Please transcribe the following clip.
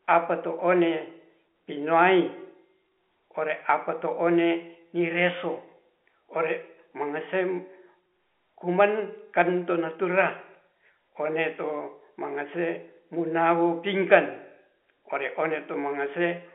apato one pinoai ore apato one mireso ore mengesem kumankan tunatura one to mangase munau pingkan ore oden tomangasemameingengkes